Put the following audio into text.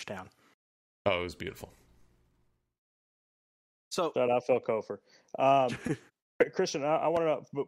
Georgetown. Oh, it was beautiful. So shout out Phil Kofer. Um, Christian, I, I want to know